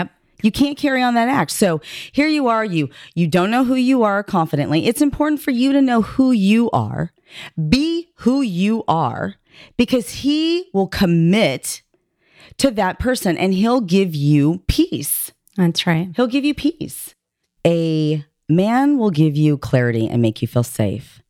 You can't carry on that act. So here you are, you you don't know who you are confidently. It's important for you to know who you are. Be who you are because he will commit to that person and he'll give you peace. That's right. He'll give you peace. A man will give you clarity and make you feel safe.